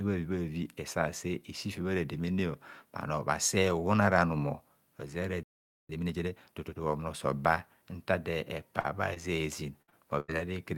vibha vi esase esi fe bhara demene bhanor bhase ehuhun ara anum ozeara rademene jere tututu ohumo soba nta dor epa bha hezin bhoven ara